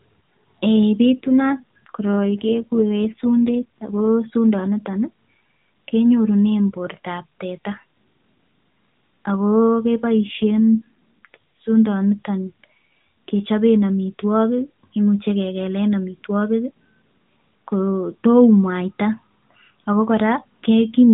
Eeh pitunat koroi kekuren sundet ako sundoniton nii kenyorune bortab teta akoo keboishen sundoniton kechobe omitwokik kimuche kekelen omitwokik kii koo too umuaita ako Koraa